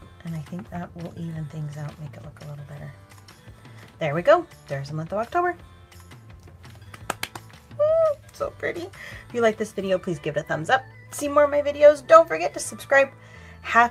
And I think that will even things out, make it look a little better. There we go. There's the month of October. so pretty. If you like this video, please give it a thumbs up. See more of my videos. Don't forget to subscribe. Happy